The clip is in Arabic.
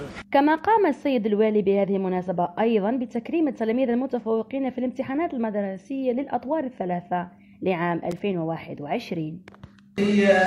كما قام السيد الوالي بهذه المناسبة أيضا بتكريم التلاميذ المتفوقين في الامتحانات المدرسية للأطوار الثلاثة لعام 2021 هي